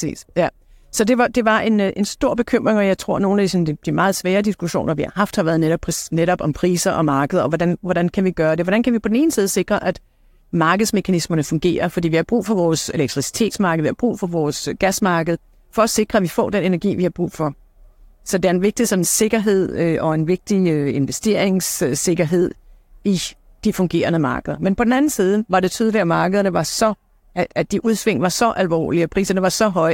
Præcis, ja. Så det var, det var en, øh, en stor bekymring, og jeg tror, at nogle af de, de meget svære diskussioner, vi har haft, har været netop, netop om priser og marked, og hvordan, hvordan kan vi gøre det? Hvordan kan vi på den ene side sikre, at markedsmekanismerne fungerer, fordi vi har brug for vores elektricitetsmarked, vi har brug for vores øh, gasmarked, for at sikre, at vi får den energi, vi har brug for. Så det er en vigtig sådan, sikkerhed øh, og en vigtig øh, investeringssikkerhed i de fungerende markeder. Men på den anden side var det tydeligt, at markederne var så, at, at de udsving var så alvorlige, at priserne var så høje,